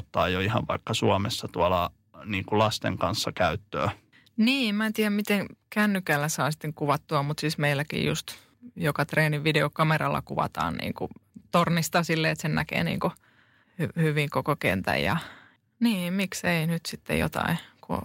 ottaa jo ihan vaikka Suomessa tuolla niin kuin lasten kanssa käyttöön? Niin, mä en tiedä miten kännykällä saa sitten kuvattua, mutta siis meilläkin just joka treenin videokameralla kuvataan niin kuin tornista silleen, että sen näkee niin kuin hy- hyvin koko kentän ja niin, miksei nyt sitten jotain, kun